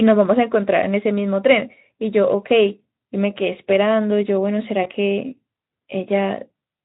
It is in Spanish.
nos vamos a encontrar en ese mismo tren. Y yo, ok, y me quedé esperando, yo, bueno, ¿será que ella,